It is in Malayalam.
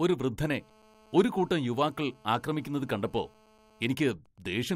ഒരു വൃദ്ധനെ ഒരു കൂട്ടം യുവാക്കൾ ആക്രമിക്കുന്നത് കണ്ടപ്പോ എനിക്ക് ദേഷ്യം